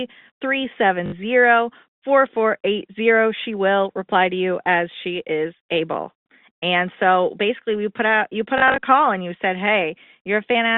370 4480. She will reply to you as she is able. And so basically we put out you put out a call and you said, Hey, you're a fan